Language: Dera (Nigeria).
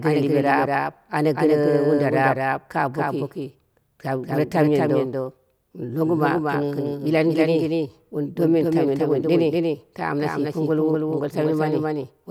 ana gɨre liɓe raab ana gire wunda zaab ka boki ka tamyen do wun longɨma gɨn wilanginiii wun domin tamyendo wun nene ta amna shi kongo wu kongol tamyen mani